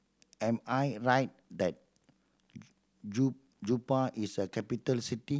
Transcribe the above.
am I right that Juba is a capital city